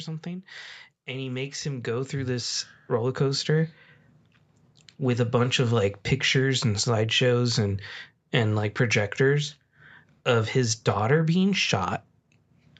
something, and he makes him go through this roller coaster with a bunch of like pictures and slideshows and and like projectors of his daughter being shot